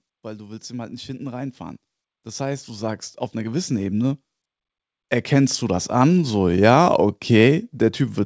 Weil du willst ihm halt nicht hinten reinfahren. Das heißt, du sagst auf einer gewissen Ebene, erkennst du das an, so, ja, okay, der Typ wird